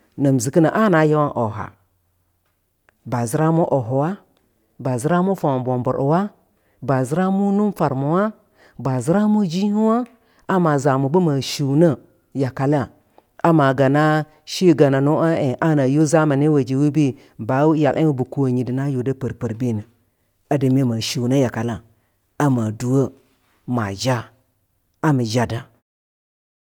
nam zikineh aneah yuwan ooha baa ziramu aahuwa baa ziramu fo ang bwabura uwa baa ziramu numfarmuwa baa ziramu bama jeingei woh ama zamu bama shunnea yakale ama gana sheing ganamu aa eing ana yiu zamani wa waji webineh baa yal eing wa bea kuwunyirdi na yiu da per per bineh a dami ma shunne yakale ama duwah ma jaah a miijadda a mii bwana